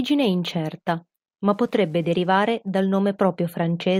è incerta, ma potrebbe derivare dal nome proprio francese